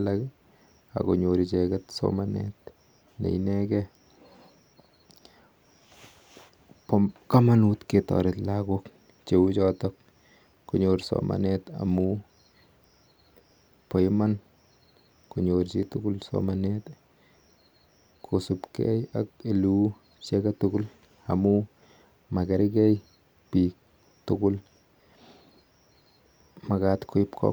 pa iman konyor chitugul somaneet amun makergeii piik tugul